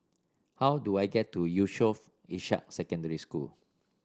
how do I get to Yusof Ishak Secondary School